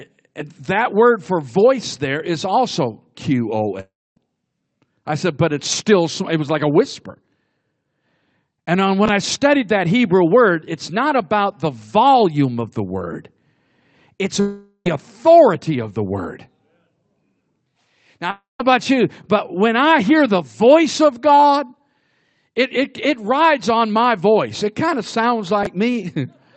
And that word for voice there is also Q O I said, but it's still, it was like a whisper. And on, when I studied that Hebrew word, it's not about the volume of the word, it's authority of the word. Now, about you, but when I hear the voice of God, it, it, it rides on my voice. It kind of sounds like me,